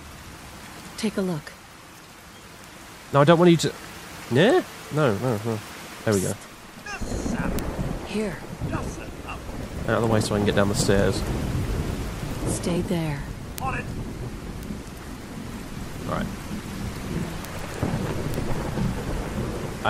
Take a look. No, I don't want you to... Yeah? No, no, no. There we go. Here. Out of the way so I can get down the stairs. Stay there. On it. Alright.